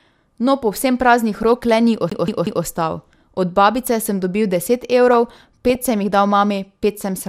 No povsem praznih rok le ni ostal: 'Od babice sem dobil deset evrov, pet sem jih dal mami, pet sem